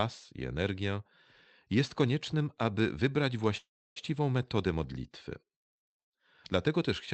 czas i energię, jest koniecznym, aby wybrać właściwą metodę modlitwy. Dlatego też